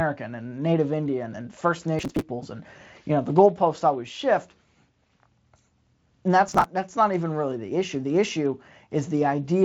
American and Native Indian and First Nations peoples, and you know the goalposts always shift. And that's not that's not even really the issue. The issue is the idea